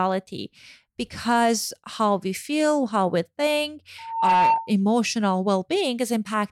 sexuality because how we feel, how we think, our emotional well being is impact